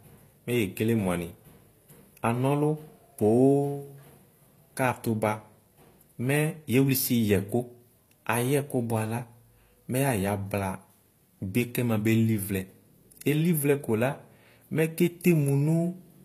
mɛ yekele mʋanu? Anɔlʋ poo katʋba mɛ yewlesi yɛko ayɛkʋ bʋala mɛ yaya blaa bikɛ mabeli wlɛ eliuλɛ λʋla mɛ ketemʋ nʋ